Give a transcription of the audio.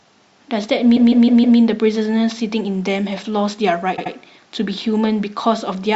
does that mean the prisoners sitting in them have lost their right to be human because of their